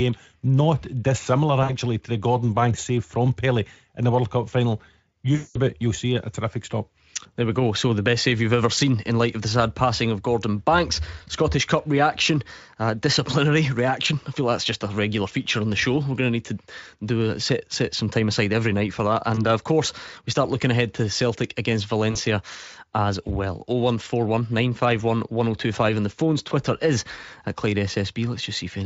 game. Not dissimilar, actually, to the Gordon Banks save from Pele in the World Cup final. YouTube it, you'll see it. A terrific stop. There we go. So, the best save you've ever seen in light of the sad passing of Gordon Banks. Scottish Cup reaction, uh, disciplinary reaction. I feel that's just a regular feature on the show. We're going to need to do a, set, set some time aside every night for that. And uh, of course, we start looking ahead to Celtic against Valencia as well. 0141 951 1025 and the phone's Twitter is at Clyde SSB. Let's just see if any